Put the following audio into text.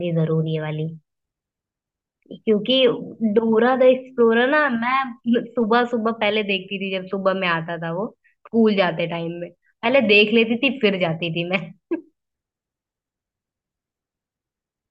जरूर ये वाली क्योंकि डोरा द एक्सप्लोरर ना मैं सुबह सुबह पहले देखती थी जब सुबह में आता था वो स्कूल जाते टाइम में पहले देख लेती थी फिर जाती थी मैं